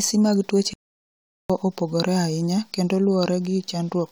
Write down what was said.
mag tuoche opogore ahinya kendo luwore gi chandruok